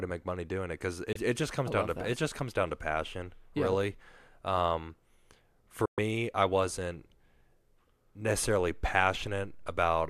to make money doing it because it, it just comes I down to that. it just comes down to passion, yeah. really. Um, for me, I wasn't necessarily passionate about